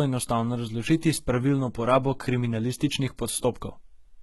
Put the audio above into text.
enostavno razložiti s pravilno uporabo kriminalističnih postopkov.